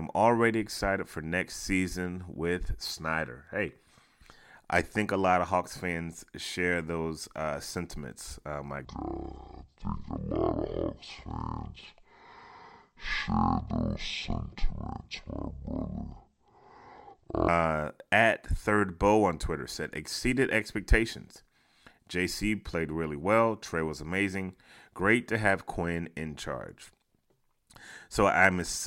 already excited for next season with Snyder. Hey, I think a lot of Hawks fans share those uh, sentiments, uh, my guy. I think a lot of Hawks fans share those sentiments, my brother. Uh, at Third Bow on Twitter said, exceeded expectations. JC played really well. Trae was amazing. Great to have Quin in charge. So I'm